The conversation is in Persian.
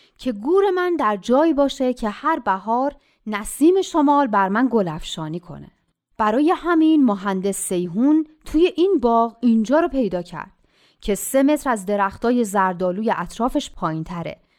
که گور من در جایی باشه که هر بهار نسیم شمال بر من گلفشانی کنه. برای همین مهندس سیهون توی این باغ اینجا رو پیدا کرد که سه متر از درختای زردالوی اطرافش پایین تره